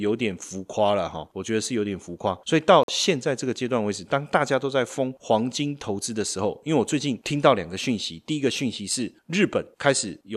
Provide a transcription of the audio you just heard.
有点浮夸了哈，我觉得是有点浮夸。所以到现在这个阶段为止，当大家都在疯黄金投资的时候，因为我最近听到两个讯息，第一个讯息是日本开始有